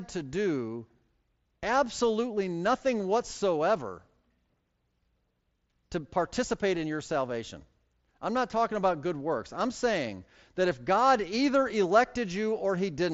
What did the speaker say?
to do absolutely nothing whatsoever to participate in your salvation, I'm not talking about good works. I'm saying that if God either elected you or he didn't,